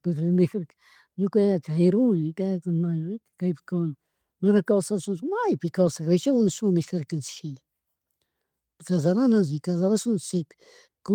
padre nijukar nijarka ñuka yayaka jirumi ñuka yayakun kaypak mana kawsha maypi kawsarinchukmu nishun nijarkanchik, callarana, callarashunchik chayta